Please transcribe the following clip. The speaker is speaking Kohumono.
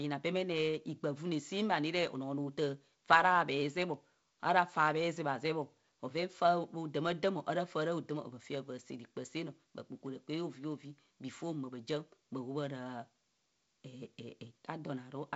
bhayina bemene higbafune sim anire onoho otar fara habhezebho ara fa bhezebhazebho bhoven fa bhodama dam ara fara haodam bhava fe ava bhase rekpa senor bhakpokpora be bhevi bhevi bifo mma bhajian bhahobhara eeh ete adon aru